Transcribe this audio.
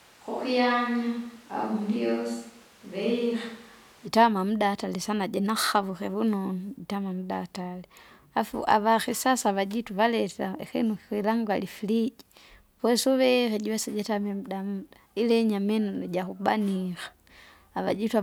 kukyanya, au mdiosi, uvika, jitama mda atari sana jinahavo kivunonu itama mda hatari. Afu avakisasa vajitu valitsa ikinu kikwilangwari ifiriji, weso uvike juisa jitamywa mdamda ila, inyama inyama inunu jakubaniha, avajitu